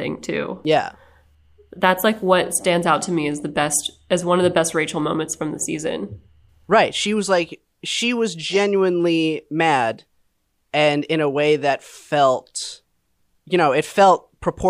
too. Yeah, that's like what stands out to me as the best as one of the best Rachel moments from the season. Right. She was like she was genuinely mad and in a way that felt you know, it felt